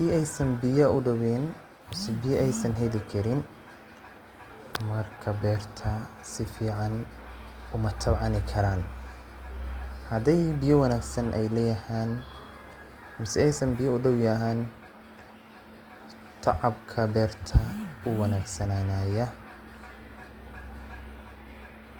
ay san biya udhoween mise biya aysan heli karin marka berta si fican uma tabcani karaan. Hadi biya wanaagsan ay leyahan mise aysan biya udhow yahan tacabka berta wuu wanagsananaya